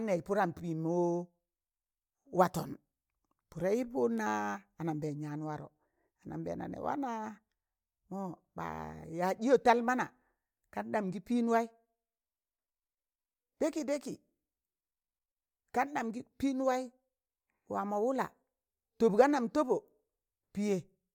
nẹz pụdam pịmọ watọn, pụdẹị pụdna anambẹẹn yaan warọ, anambẹẹna nẹ wanaa mọ ɓa yaaz ɗịyọ tal mana kandam gị pịn waị daki daki, kandam gị pịn waị wamọ wụla tobga nọm tọbọ pịyẹ,